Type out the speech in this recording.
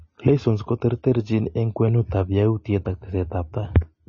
Leisons koterterchin eng' kwenut ab yaautyiet ak teset ab tai